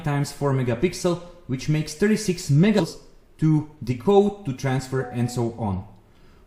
times 4 megapixel, which makes 36 megapixels to decode, to transfer and so on.